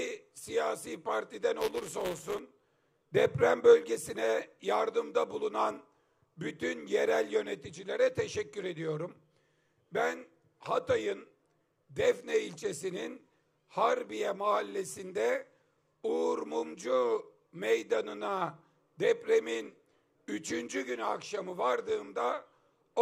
siyasi partiden olursa olsun deprem bölgesine yardımda bulunan bütün yerel yöneticilere teşekkür ediyorum. Ben Hatay'ın Defne ilçesinin Harbiye mahallesinde Uğur Mumcu meydanına depremin üçüncü günü akşamı vardığımda